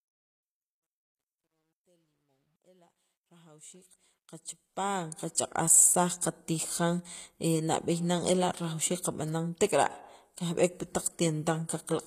tz'alek che kiya'am kaan qate't qamam telimoon ela' rajawxiik kachapan qach'aq'ajsaj, qatijan nab'eey nan ela' rajawxiik qab'anan tek'ara' kajb'eek pi tientaq qaqlaq'a'